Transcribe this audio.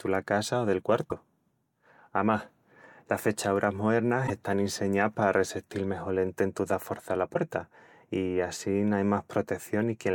la casa o del quartu. Amás, las fechaúras moernas están inseñás pa resestil mejol ententus d'aforçal la puerta, i assín ai más proteción i quien